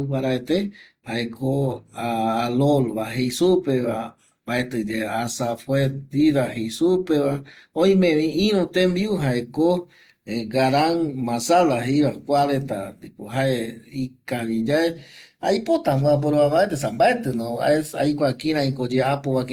paraete jaeko alolva jei supeva mbaetƚyae asajotƚva jei supeva oimevi iru tembiu jaeko garan masala jei supeva kua reta kua ndipo jae ikaviyae aipota amboa porova paraete esa mbaetƚino aikua kiraiko oyeapova